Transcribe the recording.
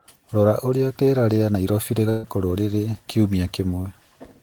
Rora ũrĩa rĩera rĩa Nairobi rĩgaakorũo rĩrĩ kiumia kĩmwe